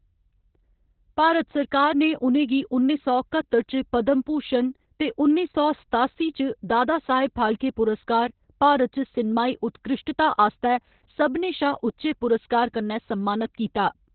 भारत सरकार ने उ'नें गी उन्नी सौ कत्तर च पद्‌म भूषण ते उन्नी सौ सतासी च दादा साहब फाल्के पुरस्कार भारत च सिनमाई उत्कृश्टता आस्तै सभनें शा उच्चे पुरस्कार, कन्नै सम्मानत कीता।